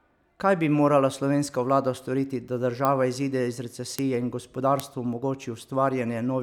Kaj bi morala slovenska vlada storiti, da država izide iz recesije in gospodarstvu omogoči ustvarjanje